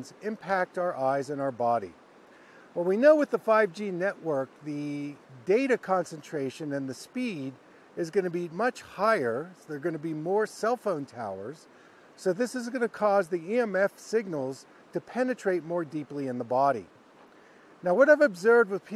impact our eyes and our body? Well, we know with the 5G network, the data concentration and the speed is going to be much higher. So there are going to be more cell phone towers. So this is going to cause the EMF signals to penetrate more deeply in the body. Now, what I've observed with